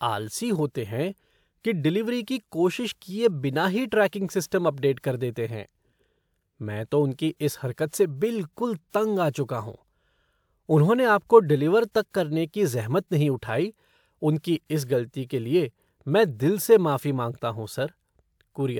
आलसी होते हैं कि डिलीवरी की कोशिश किए बिना ही ट्रैकिंग सिस्टम अपडेट कर देते हैं। मैं तो उनकी इस हरकत से बिल्कुल तंग आ चुका हूँ, उन्होंने आपको डिलीवर तक करने की ज़हमत नहीं उठाई, उनकी इस गलती के लिए मैं दिल से माफी माँगता हूँ, सर। कूरियर